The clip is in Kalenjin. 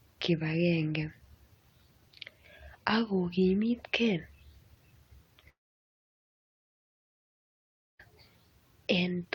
kipagenge Ako kimit Kee en